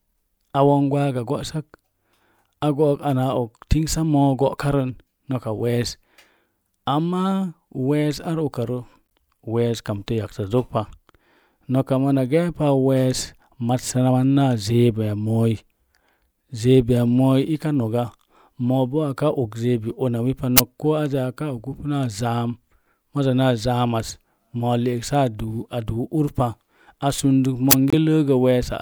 a womb gwaaga go'sak a go'ok ana a og tingsa moo go'karən noka wees amma wees ar ukarə wees kamtə yaksazokpa noka mona geepa wees massaman naa zeebi mooi zeebimooi ika noga moo bo aka og zeebi onawin pa nok a ogi pu na zaam mazza naa zaam as moo a le'ek saa duu urpa a sunduk monge ləəgə weesa